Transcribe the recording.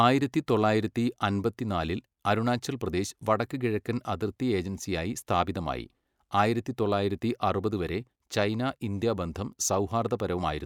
ആയിരത്തി തൊള്ളായിരത്തി അമ്പത്തിനാലിൽ അരുണാചൽ പ്രദേശ് വടക്കുകിഴക്കൻ അതിർത്തി ഏജൻസിയായി സ്ഥാപിതമായി, ആയിരത്തി തൊള്ളായിരത്തി അറുപത് വരെ ചൈന, ഇന്ത്യ ബന്ധം സൗഹാർദ്ദപരമായിരുന്നു.